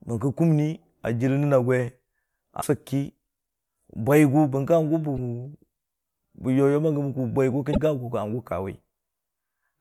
bərki kumni a jir nən a gwe sək ki bwigʊ bəng kə, hangʊ bə yoyom ban gəm bwigʊ kə jəgga gʊ hangʊ kawi,